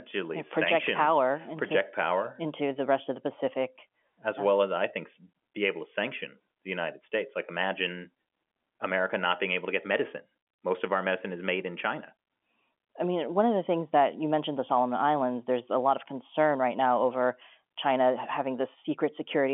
essentially yeah, project sanction, power project into, power into the rest of the Pacific, as um, well as I think be able to sanction the United States. Like imagine America not being able to get medicine. Most of our medicine is made in China. I mean, one of the things that you mentioned the Solomon Islands, there's a lot of concern right now over China having this secret security